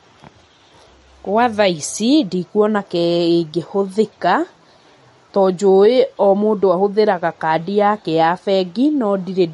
Gwa thaa ici, ndikuona kĩngĩhũthĩka, to njũĩ o mũndũ ahũthagĩra kandi yake ya bengi, no ndirĩ